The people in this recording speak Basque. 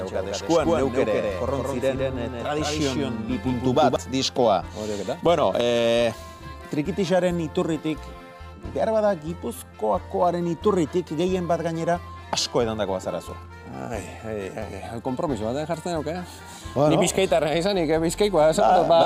txegokat eskuan neukere korrontziren eh, tradizion bi puntu bat diskoa. Horiak eta? Bueno, eh, trikitixaren iturritik, behar bada gipuzkoakoaren iturritik gehien bat gainera asko edandako azarazu. Ai, ai, ai, kompromiso bat eh, jartzen auk, eh? Ni bizkaitarra izan, nik, eh, bizkaikoa. Eh, ba, ba. ba,